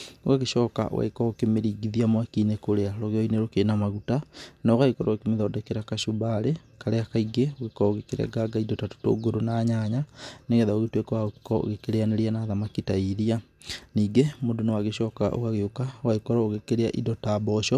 ũgagĩcoka ũgagĩkorwo ũkĩmĩringithia mwaki-inĩ kũrĩa rũgĩo-inĩ rũkĩrĩ na maguta, na ũgagĩkorwo ũkĩmĩthondekera kachumbari karĩa kaingĩ ũgĩkoragwo ũkĩrenganga indo ta tũtũngũrũ na nyanya nĩ getha ũgĩtuĩke wa gũkorwo ũgĩkĩrĩanĩria na thamaki ta iria. Ningĩ mũndũ no agĩcokaga ũgagĩũka ũgagĩkorwo ũgĩkĩrĩa indo ta mboco,